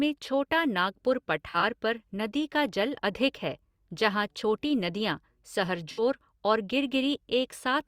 में छोटा नागपुर पठार पर नदी का जल अधिक है, जहाँ छोटी नदियाँ सहरजोर और गिरगिरी एक साथ